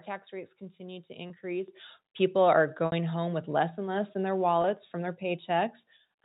tax rates continue to increase people are going home with less and less in their wallets from their paychecks